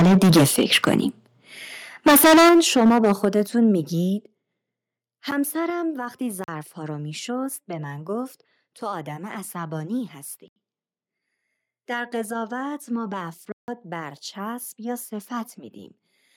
دیگه فکر کنیم. مثلا شما با خودتون میگید همسرم وقتی ها رو میشست به من گفت تو آدم عصبانی هستی. در قضاوت ما به افراد برچسب یا صفت میدیم.